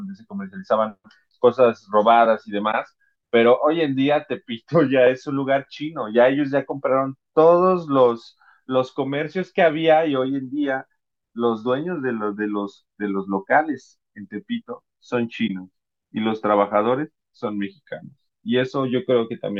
donde se comercializaban cosas robadas y demás, pero hoy en día Tepito ya es un lugar chino, ya ellos ya compraron todos los, los comercios que había y hoy en día los dueños de los, de los, de los locales en Tepito son chinos y los trabajadores son mexicanos. Y eso yo creo que también